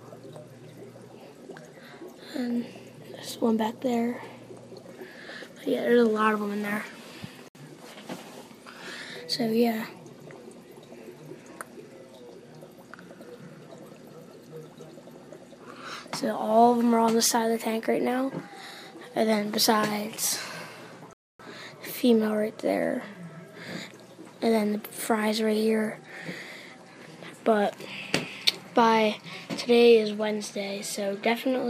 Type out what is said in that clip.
And there's one back there. But yeah, there's a lot of them in there. So yeah. So all of them are on the side of the tank right now. And then besides female right there. And then the fries right here. But by today is Wednesday, so definitely